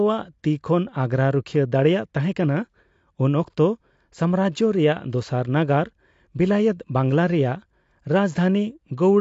ᱟᱜ ᱛᱤ ᱠᱷᱚᱱ ᱟᱜᱨᱟ ᱨᱩᱠᱷᱤᱭᱟᱹ ᱫᱟᱲᱮᱭᱟᱜ ᱛᱟᱦᱮ ᱠᱟᱱᱟ, ᱩᱱ ᱚᱠᱛᱚ ᱥᱟᱢᱨᱟᱡᱡᱚ ᱨᱮᱱᱟᱜ ᱫᱚᱥᱟᱨ ᱱᱟᱜᱟᱨ ᱵᱤᱞᱟᱭᱮᱛ ᱵᱟᱝᱞᱟ ᱨᱮᱱᱟᱜ ᱨᱟᱡᱫᱷᱟᱱᱤ ᱜᱳᱲᱚ